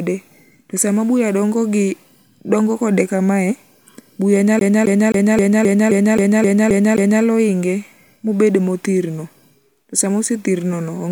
kode sama buya dongo gi dongo kode kamae buya nyalo inge mobed mothirno. Sama ose thirnono onge